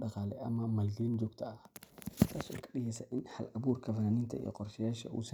dhaqaale ama maalgelin joogto ah, taas oo ka dhigeysa in hal-abuurka fanaaniinta iyo qoraayaasha uusan